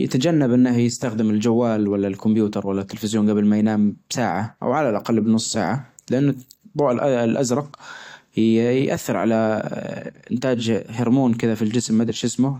يتجنب انه يستخدم الجوال ولا الكمبيوتر ولا التلفزيون جبل ما ينام بساعة او على الاقل بنص ساعة لان ضوء الاية الازرق يأثر على انتاج هرمون كذا في الجسم مدري شسمه